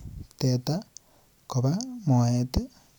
teta koba maet ih